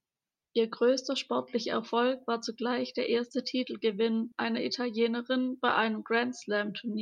Ihr größter sportlicher Erfolg war zugleich der erste Titelgewinn einer Italienerin bei einem Grand-Slam-Turnier.